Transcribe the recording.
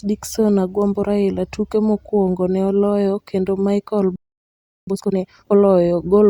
Dickson Agwambo Raila tuke mokuongo ne oloyo, kendo Michael Bosco ne oloyo